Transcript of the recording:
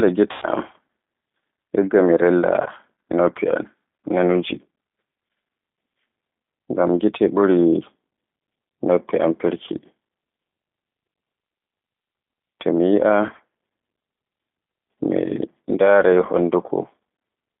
gite am igga mi rella noffi nanooji. Ngam gite ɓuri noffi amfirki, to mi yi'a mi ndaray honduko